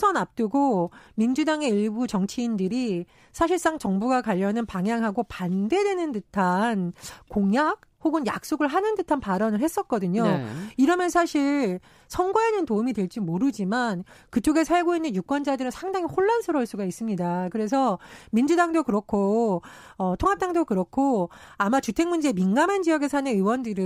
앞두고 민주당의 일부 정치인들이 사실상 정부가 가려는 방향하고 반대되는 듯한 공약 혹은 약속을 하는 듯한 발언을 했었거든요. 네. 이러면 사실 선거에는 도움이 될지 모르지만 그쪽에 살고 있는 유권자들은 상당히 혼란스러울 수가 있습니다. 그래서 민주당도 그렇고 어, 통합당도 그렇고 아마 주택 문제에 민감한 지역에 사는 의원들은